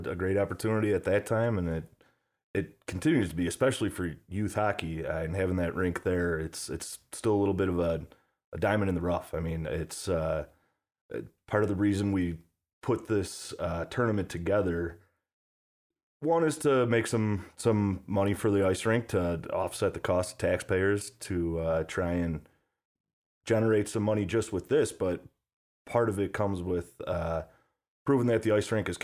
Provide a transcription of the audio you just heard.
a great opportunity at that time, and it it continues to be, especially for youth hockey uh, and having that rink there. It's it's still a little bit of a, a diamond in the rough. I mean, it's uh, part of the reason we put this uh, tournament together. One is to make some some money for the ice rink to offset the cost of taxpayers to uh, try and generate some money just with this, but part of it comes with uh, proving that the ice rink is